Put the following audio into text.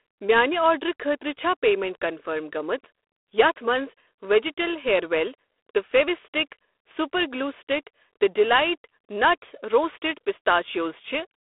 میانہِ آرڈر خٲطرٕ چھا پیمیٚنٹ کنفٔرم گٔمٕژ یتھ مَنٛز وٮ۪جِٹل ہییر وٮ۪ل تہٕ Fevistick super glue stick تہٕ ڈِلایٹ نٹس روسٹڈ پِسٹیچوز چھ؟